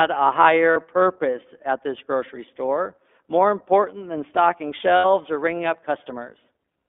a higher purpose at this grocery store, more important than stocking shelves or ringing up customers.